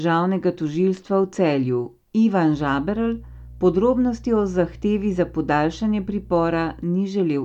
državnega tožilstva v Celju Ivan Žaberl podrobnosti o zahtevi za podaljšanje pripora ni želel